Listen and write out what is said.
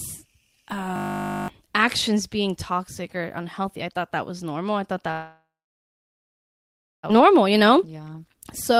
um actions being toxic or unhealthy. I thought that was normal. I thought that normal, you know? Yeah. So